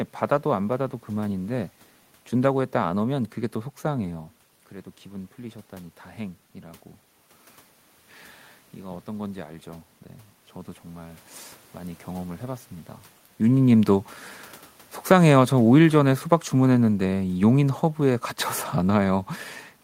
받아도 안 받아도 그만인데 준다고 했다 안 오면 그게 또 속상해요. 그래도 기분 풀리셨다니 다행이라고. 이거 어떤 건지 알죠. 네, 저도 정말 많이 경험을 해봤습니다. 윤희님도 속상해요. 저 5일 전에 수박 주문했는데 용인 허브에 갇혀서 안 와요.